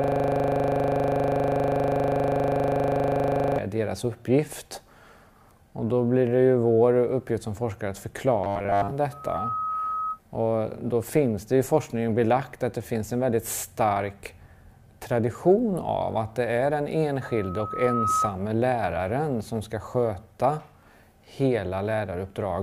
är deras uppgift. Och då blir det ju vår uppgift som forskare att förklara detta. Och då finns det i forskningen belagt att det finns en väldigt stark tradition av att det är den enskilde och ensamme läraren som ska sköta hela läraruppdraget.